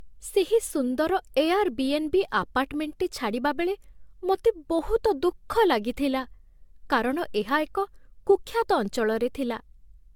ସେହି ସୁନ୍ଦର ଏୟାର୍ବି.ଏନ୍.ବି. ଆପାର୍ଟମେଣ୍ଟଟି ଛାଡ଼ିବା ବେଳେ ମୋତେ ବହୁତ ଦୁଃଖ ଲାଗିଥିଲା, କାରଣ ଏହା ଏକ କୁଖ୍ୟାତ ଅଞ୍ଚଳରେ ଥିଲା।